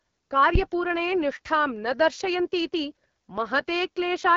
कार्यपूरणे निष्ठां न दर्शयन्तीति महते क्लेशाय